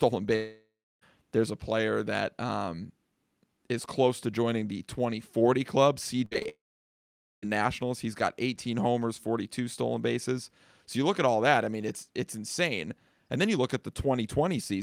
stolen There's a player that um, is close to joining the 2040 club. CJ Nationals, he's got 18 homers, 42 stolen bases. So you look at all that. I mean, it's it's insane. And then you look at the 2020 season,